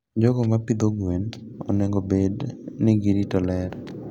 jogo mapidho gwen onego obed ni girito ler.